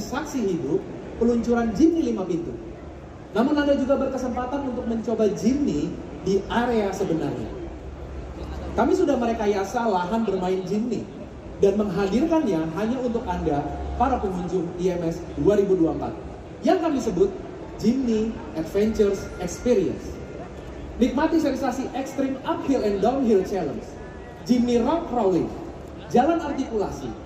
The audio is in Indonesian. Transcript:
saksi hidup peluncuran Jimny 5 pintu. Namun Anda juga berkesempatan untuk mencoba Jimny di area sebenarnya. Kami sudah merekayasa lahan bermain jinni dan menghadirkannya hanya untuk Anda para pengunjung IMS 2024 yang kami sebut Jimny Adventures Experience. Nikmati sensasi ekstrim uphill and downhill challenge, Jimny rock crawling, jalan artikulasi,